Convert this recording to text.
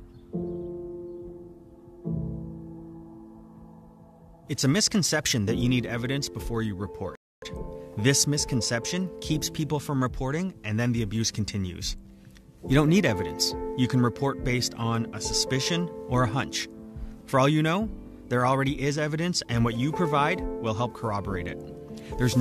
It's a misconception that you need evidence before you report. This misconception keeps people from reporting and then the abuse continues. You don't need evidence. You can report based on a suspicion or a hunch. For all you know, there already is evidence, and what you provide will help corroborate it. There's